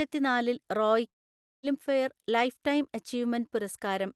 നാലിൽ റോയിക്ക് Filmfare life time achievement പുരസ്കാരം